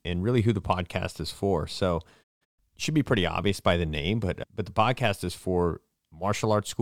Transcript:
and really who the podcast is for. So, should be pretty obvious by the name, but but the podcast is for martial arts